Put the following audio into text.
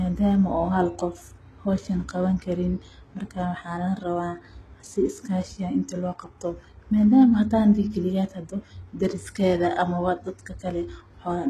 madama uu hal qof qaban karin hadii kaligaa aad